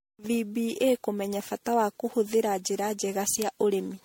VBA Kũmenya bata wa kũhũthĩra njĩra njega cia ũrĩmi.